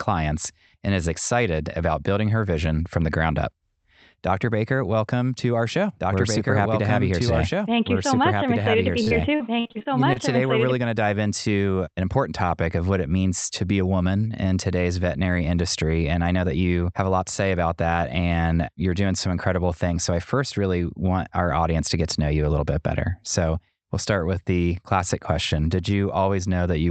clients, and is excited about building her vision from the ground up. Dr. Baker, welcome to our show. We're super happy to have you here today. Thank you so much. I'm excited to be here too. You know, today we're really going to dive into an important topic of what it means to be a woman in today's veterinary industry. And I know that you have a lot to say about that and you're doing some incredible things. So I first really want our audience to get to know you a little bit better. So We'll start with the classic question. Did you always know that you